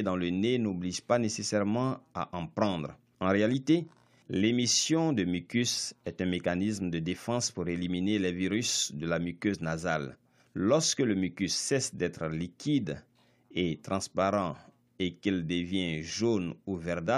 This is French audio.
dans le nez n'oblige pas nécessairement à en prendre. En réalité, l'émission de mucus est un mécanisme de défense pour éliminer les virus de la muqueuse nasale. Lorsque le mucus cesse d'être liquide et transparent et qu'il devient jaune ou verdâtre,